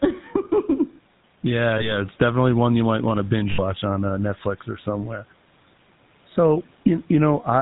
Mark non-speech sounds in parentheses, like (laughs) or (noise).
(laughs) yeah, yeah, it's definitely one you might want to binge watch on uh, Netflix or somewhere. So, you, you know, I,